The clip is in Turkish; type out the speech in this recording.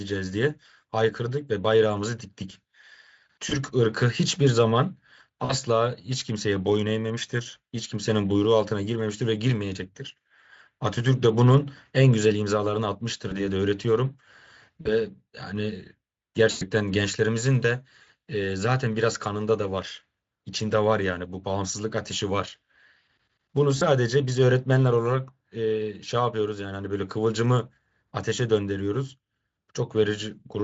edeceğiz diye haykırdık ve bayrağımızı diktik. Türk ırkı hiçbir zaman asla hiç kimseye boyun eğmemiştir. Hiç kimsenin buyruğu altına girmemiştir ve girmeyecektir. Atatürk de bunun en güzel imzalarını atmıştır diye de öğretiyorum. Ve yani gerçekten gençlerimizin de e, zaten biraz kanında da var. İçinde var yani bu bağımsızlık ateşi var. Bunu sadece biz öğretmenler olarak e, şey yapıyoruz yani hani böyle kıvılcımı ateşe döndürüyoruz. Çok verici, gurur